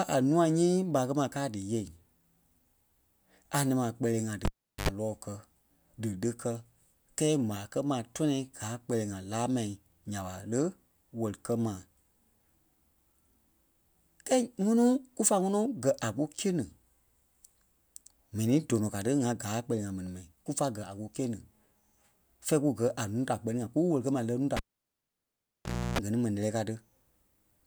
a nua nyii ɓâa kɛ maa káa dí nyêei a nɛ̃ɛ ma kpɛlɛɛ ŋai dí ŋwana-lɔɔ kɛ́ dí le kɛ́ kɛ́ɛ m̀aa kɛ maa tɔ-nɛ̃ɛ gaa kpɛlɛɛ ŋai láa mai nya ɓa lé wɛli-kɛ́-maa. Kɛɛ ŋɔnɔ kúfa ŋɔnɔ gɛ̀ a kukîe-ni m̀ɛnii dɔnɔ ká tí ŋa gáa kpɛlɛɛ ŋai mɛni ma kúfa gɛ̀ a kukîe-ni, fɛ̂ɛ kú gɛ́ a nuu da kpɛ́ni-ŋa kú wɛli-kɛ́-maa lɛ́ núu da gɛ ni mɛni lɛ́lɛɛ ka ti.